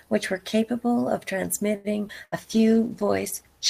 which were capable of transmitting a few voice